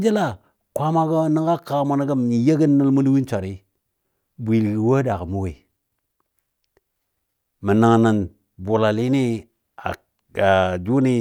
jəla Kwaamagɔ nəngɔ a kəga mʊnɔ gəm n you gən nəl mʊnɔ win swar, bwɨligɔ wo a daagɔ mʊ woi. Mə nəngnən bʊlalɨ ni a- a jʊni